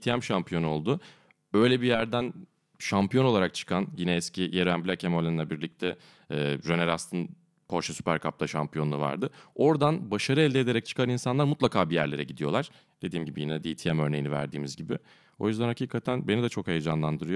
DTM şampiyonu oldu. Öyle bir yerden şampiyon olarak çıkan yine eski Yeren Blackemol'unla birlikte e, Rene Rast'ın Porsche Super Cup'ta şampiyonluğu vardı. Oradan başarı elde ederek çıkan insanlar mutlaka bir yerlere gidiyorlar. Dediğim gibi yine DTM örneğini verdiğimiz gibi. O yüzden hakikaten beni de çok heyecanlandırıyor.